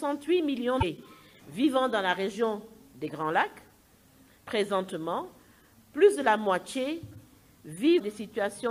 millions réfugiés vivant dans la région des Grands Lacs, présentement, plus de la moitié vivent des situations